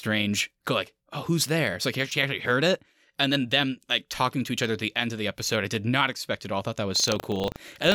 strange go like oh who's there So like he actually heard it and then them like talking to each other at the end of the episode i did not expect it all I thought that was so cool and then